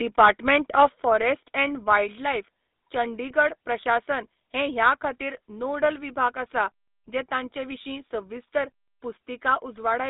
Department of forest and wildlife Chandigarh प्रशासन हें ह्या खातीर नोडल विभाग आसा जें ताचे विशीं सविस्तर पुस्तिका उजवाडायल्या.